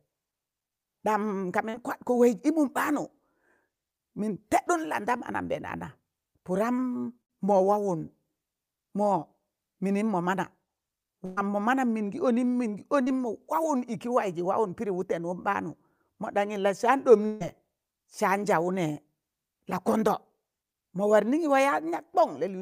ɗam kamịn kwakọ waịz ịmụn ɓaanụ mịn tẹɗụn landam anambẹẹnana pụran mọ wa wawụn mọ mịnim mọ mana wamọ manụ mịngị ọnịm mịngị ọnịm mọ wa wụyọ ịkị waịzị wawụn pịdị wụtẹn wụm ɓaanụ, mọ ɗanyị la saan ɗọm nẹ, saan jau nẹ, la kọndọ, mọ war nịnyị wa yaan yat kọn la